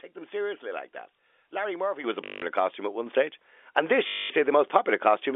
Take them seriously like that? Larry Murphy was a popular costume at one stage. And this say the most popular costume